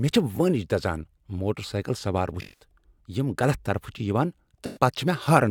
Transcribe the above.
مےٚ چھ وٲنج دزان موٹر سایکل سوار وُچھِتھ یم غلط طرفہٕ چھ یوان تہٕ پتہٕ چھ مےٚ ہارن